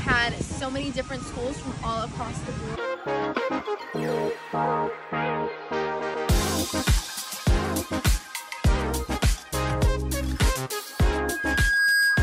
had so many different schools from all across the world.